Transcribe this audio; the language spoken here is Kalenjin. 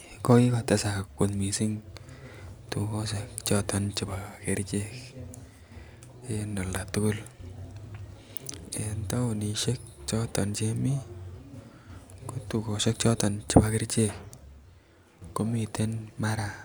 ko kikotesa missing tukoshek choton chebo kerichek en olda tukul en townishek choton chemii ko tukoshek choton chebo kerichek komiten mara